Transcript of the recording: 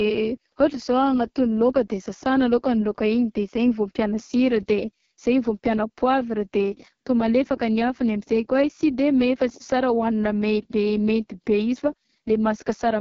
ôatr'zao agnatono laoka de sasagna lôkagny laoka igny de zegny vao ampiagna sira de zegny vao ampiagna poavra de atao malefaka ny afony amzay kô izy sy de may fa sy sara hohagnina may be mainty be izy fa le masaka tsara